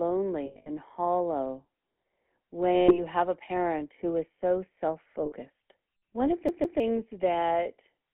lonely and hollow when you have a parent who is so self focused. One of the things that